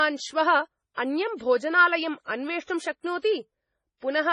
श्वः अन्यं भोजनालयम् अन्वेष्टुं शक्नोति। पुनः